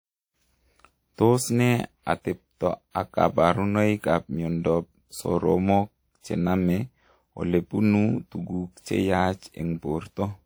Tos nee ateptoo ak kaparunoik ap miondoop soromok chenamee olepunuu tuguk cheyaach eng portoo?